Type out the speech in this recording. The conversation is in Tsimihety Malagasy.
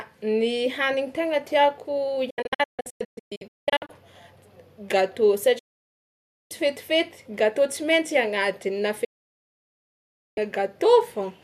ny hanigny tegna tiàko ianaragna sady tiàko: gâteau, satria fetifety gâteau tsy maintsy agnatiny, na fety gâteau fao,